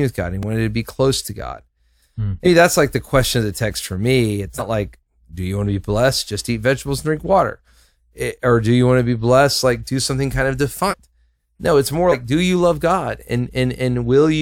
with God. He wanted to be close to God. Mm. me, that's like the question of the text for me. It's not like, do you want to be blessed? Just eat vegetables and drink water. It, or do you want to be blessed? Like do something kind of defiant. No, it's more like, do you love God? And and and will